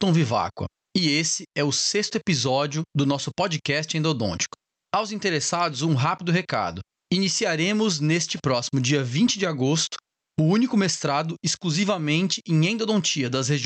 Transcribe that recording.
Vivacqua e esse é o sexto episódio do nosso podcast endodôntico. Aos interessados, um rápido recado. Iniciaremos neste próximo dia 20 de agosto o único mestrado exclusivamente em endodontia das